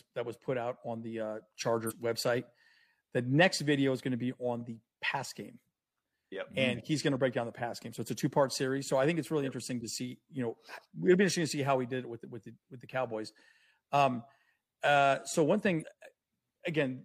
that was put out on the uh, Chargers website, the next video is going to be on the pass game. Yep. And he's going to break down the pass game. So it's a two part series. So I think it's really yep. interesting to see, you know, it'll be interesting to see how he did it with the, with the, with the Cowboys. Um, uh, so one thing, again,